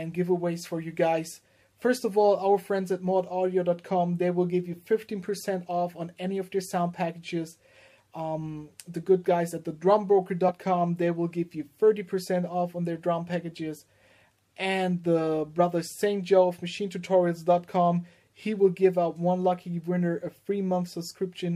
giveaways for you guys. First of all, our friends at modeaudio.com, they will give you 15% off on any of their sound packages um, the good guys at the drumbroker.com they will give you 30% off on their drum packages and the brother saint joe of maschinetutorials.com he will give out one lucky winner a free month subscription